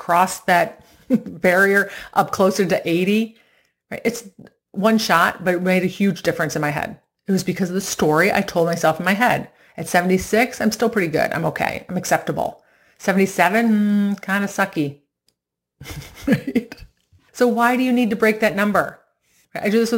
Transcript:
crossed that barrier up closer to 80. Right? It's one shot, but it made a huge difference in my head. It was because of the story I told myself in my head. At 76, I'm still pretty good. I'm okay. I'm acceptable. 77, hmm, kind of sucky. right? So why do you need to break that number? I do this with